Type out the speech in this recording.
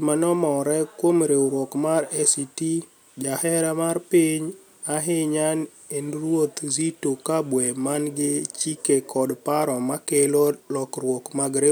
gimanomore kuom riwruok mar ACT jahera mar piniy ahiniya eni ruoth zitto kabwe maniigi chike kod paro mar kelo lokruok mag